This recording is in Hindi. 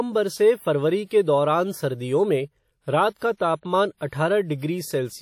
नवंबर से फरवरी के दौरान सर्दियों में, रात का तापमान अठारह डिग्री सेल्सियस